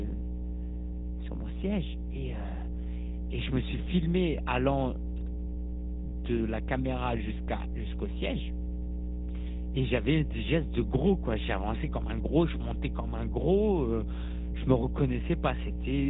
sur mon siège, et euh, et je me suis filmé allant de la caméra jusqu'à jusqu'au siège. Et j'avais des gestes de gros, quoi. J'avançais comme un gros, je montais comme un gros. Euh, je me reconnaissais pas, c'était